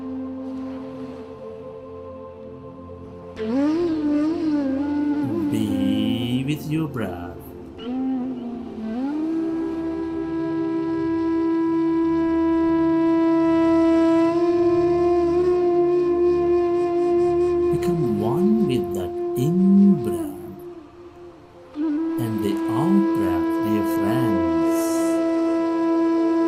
You breath.